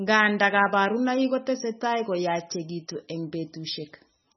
Nga nda, kabarunoik kotese tai koyachekitu eng' betushiek.